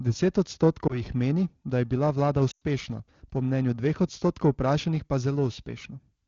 Deset odstotkov jih meni, da je bila vlada uspešna, po mnenju dveh odstotkov vprašanih pa zelo uspešna.